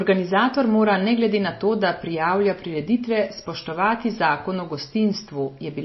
Organizator mora ne glede na to, da prijavlja prireditve, spoštovati zakon o gostinstvu, je